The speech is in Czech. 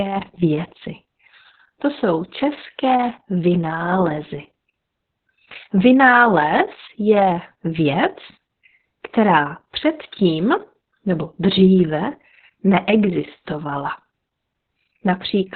věci. To jsou české vynálezy. Vynález je věc, která předtím nebo dříve neexistovala. Například